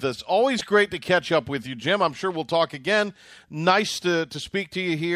us. Always great to catch up with you, Jim. I'm sure we'll talk again. Nice to to speak to you